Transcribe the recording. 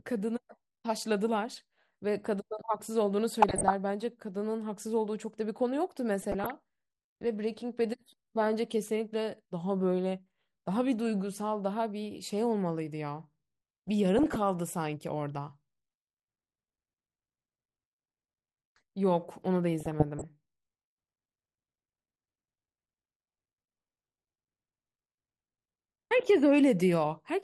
Kadını taşladılar ve kadının haksız olduğunu söylediler. Bence kadının haksız olduğu çok da bir konu yoktu mesela. Ve Breaking Bad bence kesinlikle daha böyle daha bir duygusal, daha bir şey olmalıydı ya. Bir yarım kaldı sanki orada. Yok, onu da izlemedim. Herkes öyle diyor. Herkes